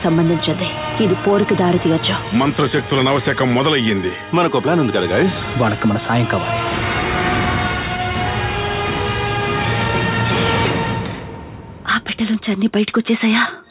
సంబంధించింది ఇది పోరుకు దారి తీయొచ్చు మంత్రశక్తుల నవశకం మొదలయ్యింది మనకు ప్లాన్ ఉంది కదా గైస్ వాళ్ళకి మన సాయం కావాలి ఆ పెట్టెలోంచి అన్ని బయటకు వచ్చేసాయా